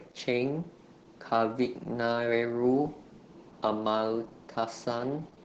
Cheng Kavignareru Amallathasan